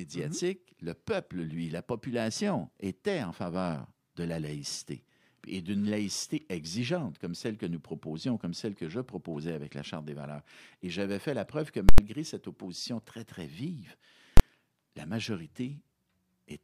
médiatiques, le peuple, lui, la population, était en faveur de la laïcité et d'une laïcité exigeante, comme celle que nous proposions, comme celle que je proposais avec la Charte des valeurs. Et j'avais fait la preuve que malgré cette opposition très, très vive, la majorité était